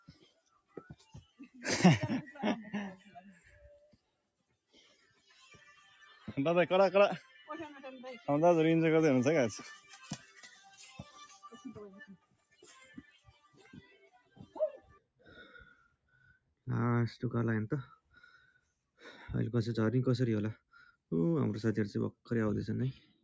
दादा कडा कडा दाजुहरू इन्जोय गर्दै हुनुहुन्छ क्या लास्ट उकाला होइन त अहिले कसरी झर्ने कसरी होला ऊ हाम्रो साथीहरू चाहिँ भर्खरै आउँदैछन् है